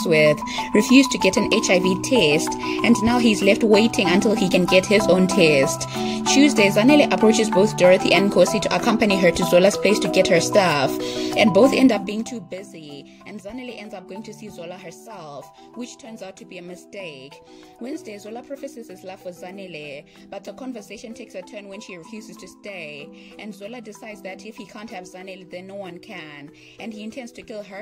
with refused to get an HIV test, and now he's left waiting until he can get his own test. Tuesday, Zanele approaches both Dorothy and Kosi to accompany her to Zola's place to get her stuff, and both end up being too busy, and Zanele ends up going to see Zola herself, which turns out to be a mistake. Wednesday, Zola professes his love for Zanele, but the conversation takes a turn when she refuses refuses to stay, and Zola decides that if he can't have Zanele, then no one can, and he intends to kill her